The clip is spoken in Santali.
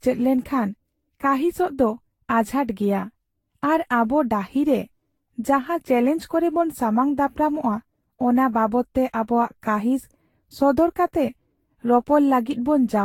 ᱞᱮᱱᱠᱷᱟᱱ ᱠᱟᱺᱦᱤᱥᱚᱜ ᱫᱚ ᱟᱡᱷᱟᱴ ᱜᱮᱭᱟ, ᱟᱨ ᱟᱵᱚ ᱰᱟᱹᱦᱤᱨᱮ ᱡᱟᱦᱟᱸ ᱪᱮᱹᱞᱮᱧᱡᱽ ᱠᱚᱨᱮᱵᱚᱱ ᱥᱟᱢᱟᱝ ᱫᱟᱯᱨᱟᱢᱟᱜᱼᱟ ᱚᱱᱟ ᱵᱟᱵᱚᱫᱛᱮ ᱟᱵᱚᱣᱟᱜ ᱠᱟᱺᱦᱤᱥ ᱥᱚᱫᱚᱨ ᱠᱟᱛᱮ ᱨᱚᱯᱚᱲ ᱞᱟᱹᱜᱤᱫᱵᱚᱱ